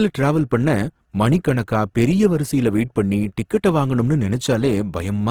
travel பண்ண மணிக்கணக்கா பெரிய வரிசையில வெயிட்பண்ணி டிக்கெட்ட வாங்கணும்னு நெனச்சாலே பயமா